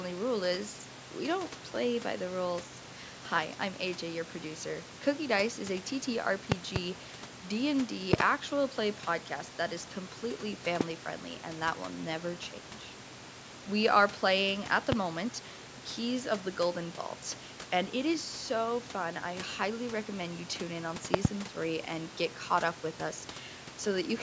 only rule is we don't play by the rules. Hi, I'm AJ, your producer. Cookie Dice is a TTRPG D&D actual play podcast that is completely family friendly and that will never change. We are playing at the moment Keys of the Golden Vault and it is so fun. I highly recommend you tune in on season 3 and get caught up with us so that you